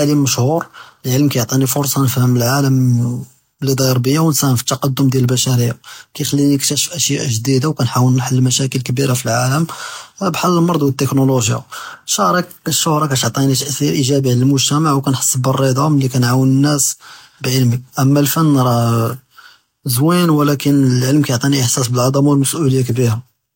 עלם משחור, אלעלם כא יתיני פורסה נפהם אלעאלם לי דאר ביא ונשאהם פי אלתקדמ דיאל אלבשריה, כיכ'ליני נקטשף אשיא ג'דידה וכנהאול נהל אלמושאכּיל אלכבירה פי אלעאלם בחאל אלמרד ואלתכנולג'יה, שריט דאלשׁהרה כתע'טיני ת׳ת׳יר איג'אבי עלא אלמוג'תמע וכנהסס בילרדה מלי כא נאוון אלנאס בעלמי, אמה אלפן ראה אה זויין ולקין אלעלם כיעטיני איחסאס בעלעזמה ואלמס'אוליה אלכבירה.